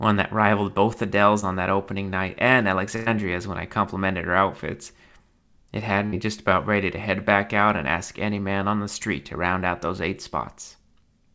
one that rivaled both Adele's on that opening night and Alexandria's when I complimented her outfits. It had me just about ready to head back out and ask any man on the street to round out those eight spots.